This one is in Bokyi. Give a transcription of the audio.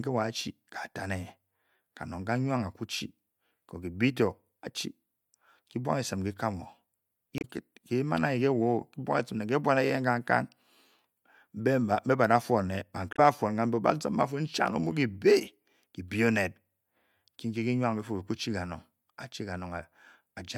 wa shi ka-tane. kanong e-chi. kibi to echi be buou esim bi kam-o-e-wa wo kii buang esim ki-kam buan eyen-kan-kan na be ba da fun. ne ba'nkire ba'fun kambé oned. nki-ke ki da nona bi chi kanong achi kanong. ajiang